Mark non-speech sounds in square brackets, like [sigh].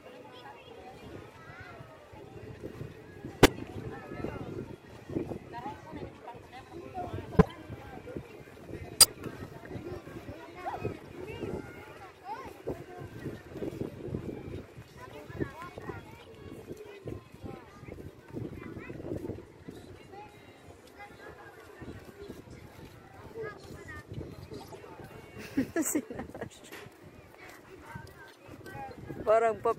Sinasabi. [laughs] Parang